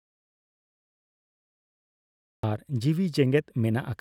ᱟᱨ ᱡᱤᱣᱤ ᱡᱮᱸᱜᱮᱫ ᱢᱮᱱᱟᱜ